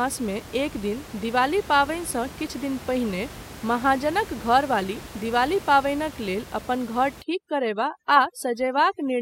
मासमे एक दिन, दिवाली पावनिसँ किछु दिन पहिने, महाजनक घरवाली दिवाली पावनिक लेल अपन घर ठीक करयबा आ सजयबाक